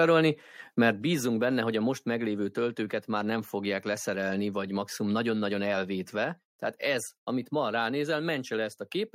vásárolni, mert bízunk benne, hogy a most meglévő töltőket már nem fogják leszerelni, vagy maximum nagyon-nagyon elvétve, tehát ez, amit ma ránézel, mentse le ezt a képet,